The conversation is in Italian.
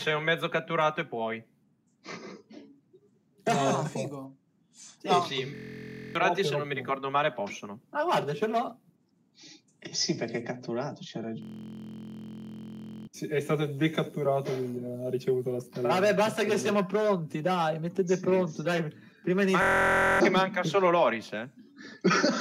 sei un mezzo catturato e puoi. No, no figo. Sì, no, sì, catturati, se non mi ricordo male, possono. Ah, guarda, ce l'ho. Eh sì, perché catturato, c'ha ragione Sì, è stato decatturato, quindi ha ricevuto la stella. Vabbè, basta che siamo pronti, dai, mettete sì. pronto, dai. Prima iniziamo. che manca solo Loris, eh. Ma